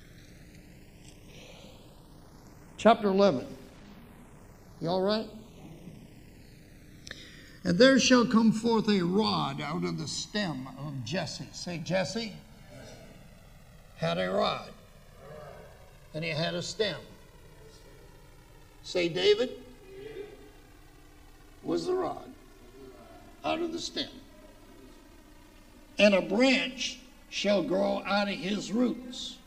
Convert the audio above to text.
Chapter 11. You all right? And there shall come forth a rod out of the stem of Jesse. Say, Jesse, Jesse. had a rod, and he had a stem. Say, David, was the rod out of the stem. And a branch shall grow out of his roots.